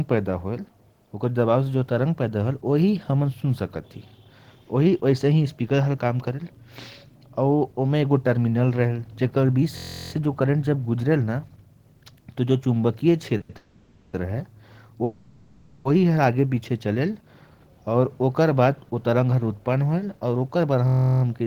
आवाज